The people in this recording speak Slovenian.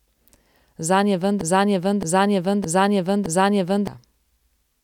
Zanj je vendarle meja.